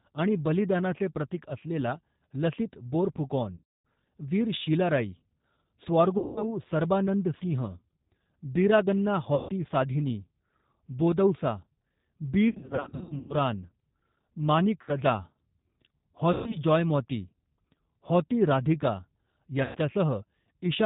आणि बलिदानाचे प्रतीक असलेला लसीत बोरफुकॉन, वीर शिलाराई, स्वॉर्गोदेउ सर्बानंद सिंह्, बीरागंना हॉति साधिनी, बोदौसा, बीर राघव मोरान, मानिक रजा, हॉति जॉयमॉति, हॉति राधिका यांच्यासह